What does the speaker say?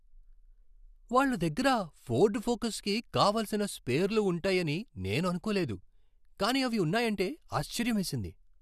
వాళ్ళ దగ్గర ఫోర్డ్ ఫోకస్కి కావలసిన స్పేర్లు ఉంటాయని నేను అనుకోలేదు కానీ అవి ఉన్నాయంటే ఆశ్చర్యమేసింది.